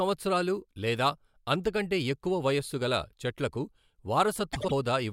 సంవత్సరాలు లేదా అంతకంటే ఎక్కువ వయస్సు గల చెట్లకు వారసత్వ హోదా